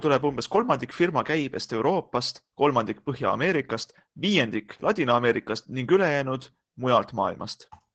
tuleb umbes kolmandik firma käibest Euroopast, kolmandik Põhja-Ameerikast, viiendik Ladina-Ameerikast ning ülejäänud mujalt maailmast.